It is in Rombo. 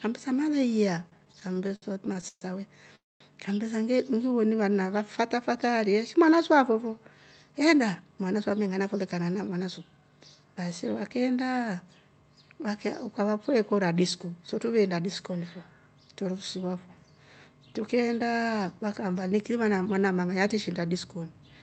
hampusa manjeia kambezwa tu masawe kambeza nge uningoni vanava fatafata aleshi mwana zuwa akwevo yenda mwana zuwa mmengana kulokanana wanazo basi wakeenda waka ukawe kora disco sutwi vienda disconi turuvsiwa tukaaenda wakamba lekivana mwana mamayate shinda disco.